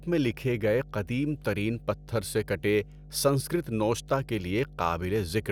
میں لکھے گئے قدیم ترین پتھر سے کٹے سنسکرت نوشتہ کے لئے قابل ذکر